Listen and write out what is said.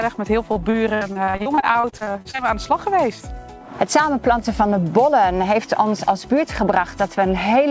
met heel veel buren, eh, jong en oud, zijn we aan de slag geweest. Het samenplanten van de bollen heeft ons als buurt gebracht dat we een hele